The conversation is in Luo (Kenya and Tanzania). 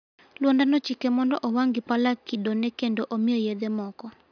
Luanda nochike mondo owang' gi pala kidone kendo omiye yedhe moko.